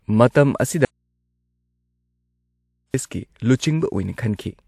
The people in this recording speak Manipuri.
ꯃꯇꯝ ꯑꯁꯤꯗ ꯃꯖꯂꯤꯁꯀꯤ ꯂꯨꯆꯤꯡꯕ ꯑꯣꯏꯅ ꯈꯟꯈꯤ꯫